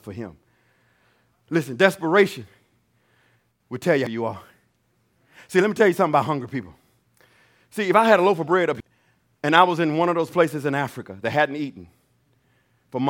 for Him. Listen, desperation will tell you you are. See, let me tell you something about hungry people. See, if I had a loaf of bread up and I was in one of those places in Africa that hadn't eaten for